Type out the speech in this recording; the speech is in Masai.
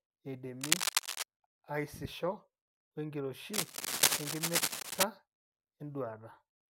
eidimi aisisho oenkiroshi enkimita enduata.